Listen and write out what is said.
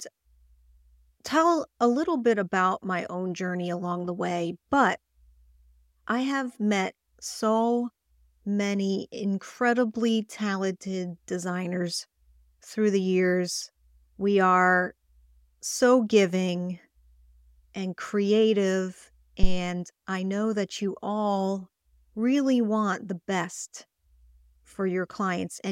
tell a little bit about my own journey along the way. But I have met so many incredibly talented designers through the years. We are so giving and creative. And I know that you all really want the best for your clients